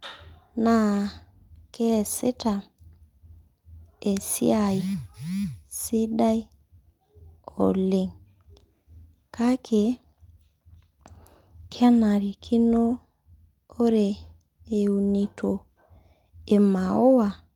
naa keesita esia sidai oleng ake kenarikino ore eunito